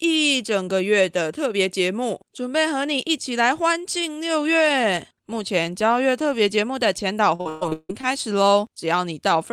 一整个月的特别节目，准备和你一起来欢庆六月。目前交月特别节目的签到活动已经开始喽，只要你到